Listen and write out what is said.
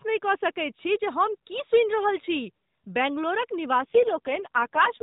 नहि कऽ सकैत छी जे हम की सुनि रहल छी! बैंगलोरक निवासीलोकनि आकाशमे